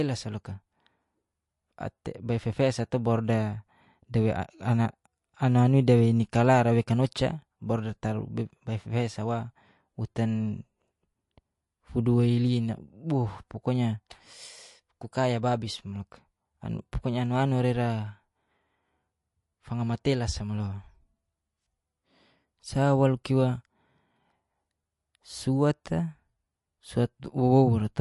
matelasaloka atau baifefeesa to baru de de'i nikala raweka noca baru de taru baifefeesawa utan fuduwai li'ina buhhhh pokoknya anuanurai'ra fanga matela sa molo. Sa walu kiwa suata suata ttaaruou'ra